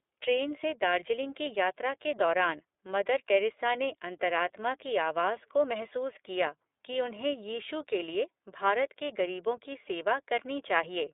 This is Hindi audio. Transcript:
ट्रेन से दार्जिलिंग की यात्रा के दौरान, मदर टेरेसा ने अंतरात्मा की आवाज़ को महसूस किया कि उन्हें यीशु के लिए भारत के गरीबों की सेवा करनी चाहिए।